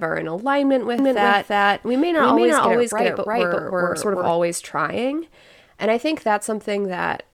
are in alignment with that and we may not always get it right but we're we're sort of always trying and i think that's something that